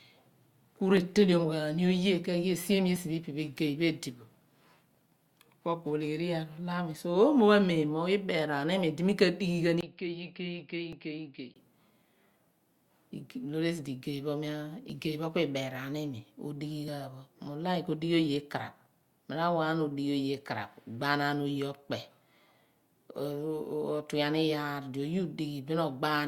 rutorori ghani oye kesighi esephom epe igey pho edi bo so omopha mem mo iberaanimid mi kadighi ghan igey igey igey loor esi d igey kui iberaanimi odighi mu like odighi oye ikraph miura waghan odighi oye ikraph ogbanaan oye okpe otughian iyaar d oye odighi bin ogba